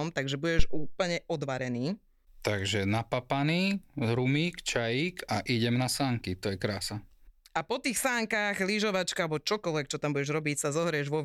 takže budeš úplne odvarený. Takže napapaný, rumík, čajík a idem na sánky, to je krása. A po tých sánkach, lyžovačka alebo čokoľvek, čo tam budeš robiť, sa zohrieš vo